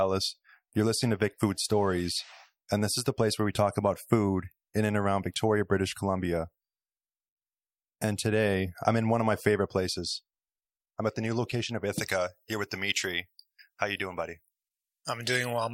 Dallas. You're listening to Vic Food Stories, and this is the place where we talk about food in and around Victoria, British Columbia. And today, I'm in one of my favorite places. I'm at the new location of Ithaca here with Dimitri. How you doing, buddy? I'm doing well,